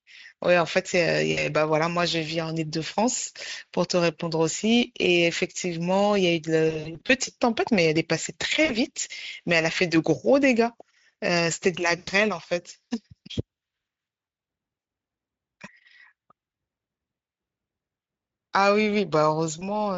Oui, en fait, c'est, euh, il a- bah voilà, moi je vis en Île-de-France pour te répondre aussi. Et effectivement, il y a eu de la- une petite tempête, mais elle est passée très vite, mais elle a fait de gros dégâts. Euh, c'était de la grêle en fait. Ah oui, oui, bah heureusement